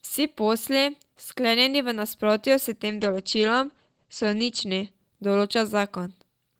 Vsi posli, sklenjeni v nasprotju s tem določilom, so nični, določa zakon.